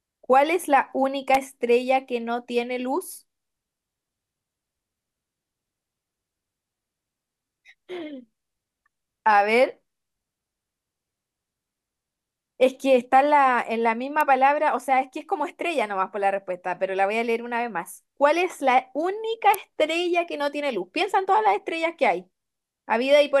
¿Cuál es la única estrella que no tiene luz? A ver, Es que está en la, en la misma palabra, o sea, es que es como estrella nomás por la respuesta, pero la voy a leer una vez más. ¿Cuál es la única estrella que no tiene luz? Piensa en todas las estrellas que hay, habida y por